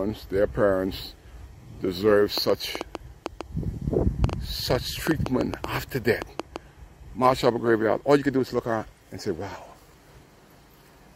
ones, their parents, deserve such such treatment after that. March up a graveyard. All you can do is look around and say, wow.